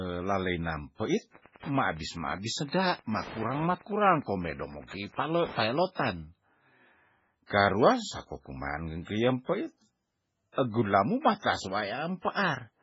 elaleina mpeit mabis- mabis seda makurang- makurang komedo mokei pale pailotan karua sako kuman ngengkei nyempeit egulamu matas wae empear